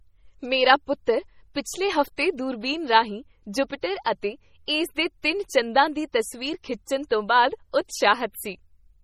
ਮੇਰਾ ਪੁੱਤਰ ਪਿਛਲੇ ਹਫ਼ਤੇ ਦੂਰਬੀਨ ਰਾਹੀਂ ਜੁਪੀਟਰ ਅਤੇ ਇਸ ਦੇ ਤਿੰਨ ਚੰਦਾਂ ਦੀ ਤਸਵੀਰ ਖਿੱਚਣ ਤੋਂ ਬਾਅਦ ਉਤਸ਼ਾਹਿਤ ਸੀ।